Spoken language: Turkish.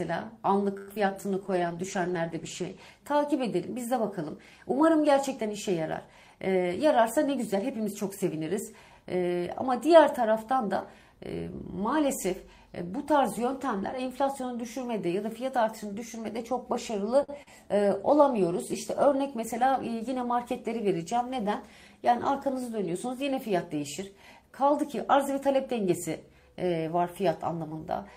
mesela anlık fiyatını koyan düşenlerde bir şey? Takip edelim biz de bakalım. Umarım gerçekten işe yarar. E, yararsa ne güzel hepimiz çok seviniriz. Ee, ama diğer taraftan da e, maalesef e, bu tarz yöntemler enflasyonu düşürmede ya da fiyat artışını düşürmede çok başarılı e, olamıyoruz. İşte örnek mesela yine marketleri vereceğim. Neden? Yani arkanızı dönüyorsunuz yine fiyat değişir. Kaldı ki arz ve talep dengesi var fiyat anlamında.